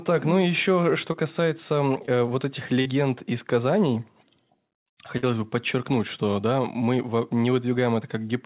так. Ну и еще, что касается э, вот этих легенд и сказаний, Хотелось бы подчеркнуть, что да, мы не выдвигаем это как